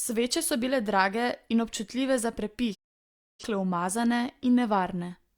Sveče so bile drage in občutljive za prepih, bakle umazane in nevarne.